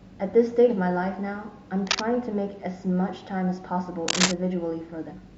at this stage of my life now I'm trying to make as much time as possible individually for them